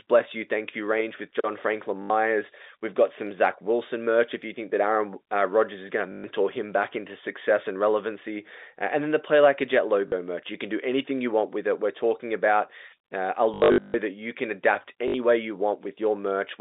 Bless You, Thank You range with John Franklin Myers. We've got some Zach Wilson merch if you think that Aaron uh, Rodgers is going to mentor him back into success and relevancy. Uh, and then the Play Like a Jet logo merch. You can do anything you want with it. We're talking about uh, a logo that you can adapt any way you want with your merch,